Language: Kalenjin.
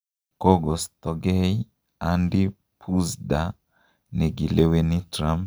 Kogostogei Andy Puzder negileweni Trump.